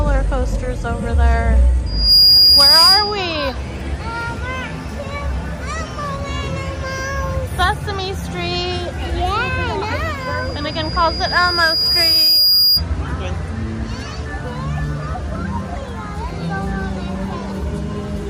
roller coasters over there. Where are we? Paul's at Elmo Street.